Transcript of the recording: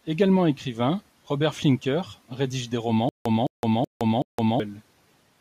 Également écrivain, Robert Flinker rédige des romans, nouvelles.